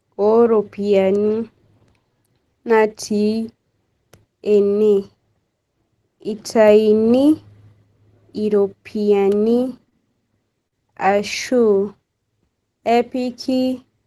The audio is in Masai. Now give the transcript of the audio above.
oropiyiani natii ene itauni iropiyiani ashu epiki